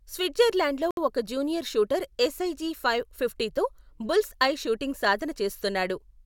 స్విట్జర్లాండ్లో ఒక junior shooter SIG five fifty తో bullseye shooting సాధన చేస్తున్నాడు.